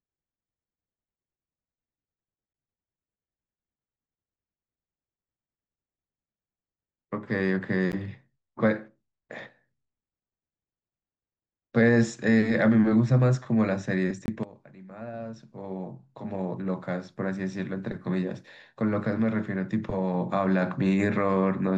Ok, ok. ¿Cuál- Pues eh, a mí me gusta más como las series tipo animadas o como locas, por así decirlo, entre comillas. Con locas me refiero tipo a Black Mirror, no